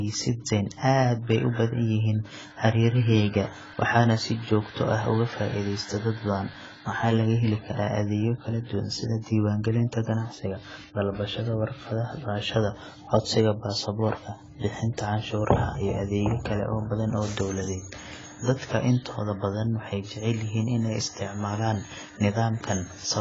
e-Citizen aad bay u badan yihiin hareerahayga, waxaana si joogto ah uga faa’iideysta dad badan. Waxaa laga heli karaa adeegyo kala duwan sida diiwaangelinta ganacsiga, dalbashada waraaqaha dhalashada, codsiga baasaboorka, bixinta cashuuraha, iyo adeegyo kale oo badan oo dowladeed. Dadka intooda badan waxay jecel yihiin in ay isticmaalaan nidaamkan